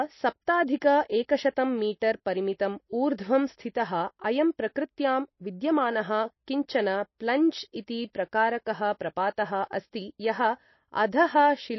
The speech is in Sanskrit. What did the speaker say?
सप्ताधिक एकशतं मीटर् परिमितम् ऊर्ध्वं स्थितः अयं प्रकृत्यां विद्यमानः किञ्चन प्लञ्ज् इति प्रकारकः प्रपातः अस्ति यः अधः